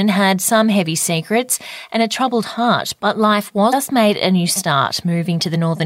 had some heavy secrets and a troubled heart, but life was just made a new start, moving to the northern